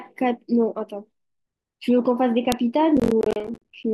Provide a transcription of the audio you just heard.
cap... Non, attends. Tu veux qu'on fasse des capitales ou euh, tu veux-